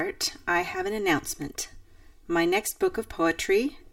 start, I have an announcement. My next book of poetry,